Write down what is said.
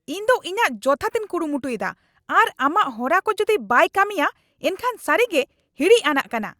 ᱤᱧ ᱫᱚ ᱤᱧᱟᱜ ᱡᱚᱛᱷᱟᱛᱤᱧ ᱠᱩᱨᱩᱢᱩᱴᱩᱭᱮᱫᱟ ᱟᱨ ᱟᱢᱟᱜ ᱦᱚᱨᱟ ᱠᱚ ᱡᱩᱫᱤ ᱵᱟᱭ ᱠᱟᱹᱢᱤᱭᱟ ᱮᱱᱠᱷᱟᱱ ᱥᱟᱹᱨᱤᱜᱮ ᱦᱤᱸᱲᱤᱡ ᱟᱱᱟᱜ ᱠᱟᱱᱟ ᱾